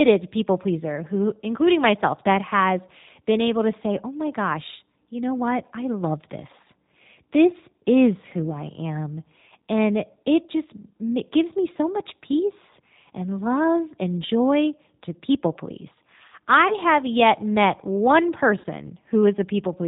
people pleaser who, including myself, that has been able to say, oh my gosh, you know what? I love this. This is who I am. And it just gives me so much peace and love and joy to people please. I have yet met one person who is a people